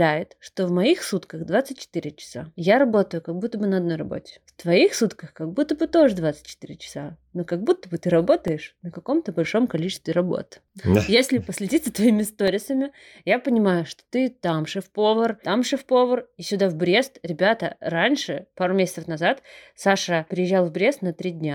удивляет, что в моих сутках 24 часа я работаю как будто бы на одной работе твоих сутках как будто бы тоже 24 часа, но как будто бы ты работаешь на каком-то большом количестве работ. Да. Если последить за твоими сторисами, я понимаю, что ты там шеф-повар, там шеф-повар, и сюда в Брест. Ребята, раньше, пару месяцев назад, Саша приезжал в Брест на три дня,